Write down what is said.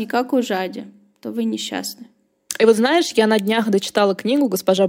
никак у Жади, то вы несчастны. И вот знаешь, я на днях дочитала книгу «Госпожа